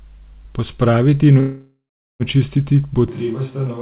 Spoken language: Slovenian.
Pospraviti in očistiti bo treba stanovanje.